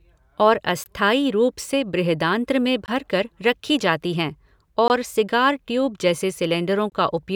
और अस्थायी रूप से बृहदान्त्र में भर कर रखी जाती हैं, और सिगार ट्यूब जैसे सिलेंडरों का